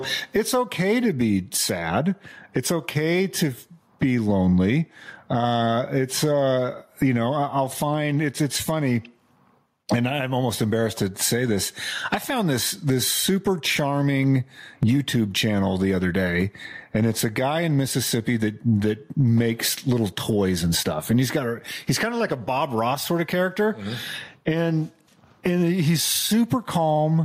it's okay to be sad. It's okay to be lonely. Uh, it's uh, you know, I'll find it's it's funny and I'm almost embarrassed to say this. I found this this super charming YouTube channel the other day, and it's a guy in Mississippi that that makes little toys and stuff. And he's got a he's kind of like a Bob Ross sort of character, mm-hmm. and and he's super calm.